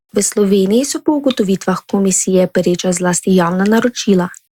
V Sloveniji so po ugotovitvah komisije pereča zlasti javna naročila.